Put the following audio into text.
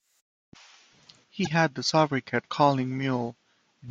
He had the sobriquet Colin Mulle,